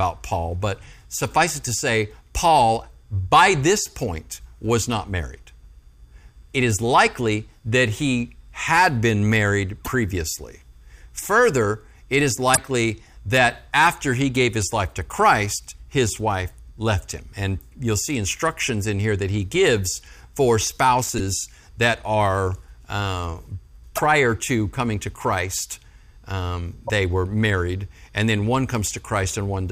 about Paul, but suffice it to say, Paul, by this point, was not married. It is likely that he had been married previously. Further, it is likely that after he gave his life to Christ, his wife left him. And you'll see instructions in here that he gives for spouses that are uh, prior to coming to Christ. Um, they were married, and then one comes to Christ and one